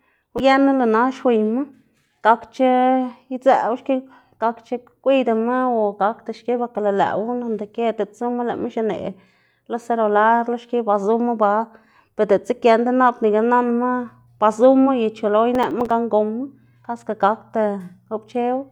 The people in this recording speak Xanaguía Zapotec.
uyenu lo na xwiyma, gakdc̲h̲a idzëꞌwu xki gakdc̲h̲a gwiydama o gakda xki porke lëꞌwu dondekiera diꞌt zuma lëꞌma xineꞌ lo sedular lo xki ba zuma ba, ber diꞌltsa giendu nap nika nanma ba zuma y chu lo ineꞌma gan goma, kaske gakda goꞌpchewu,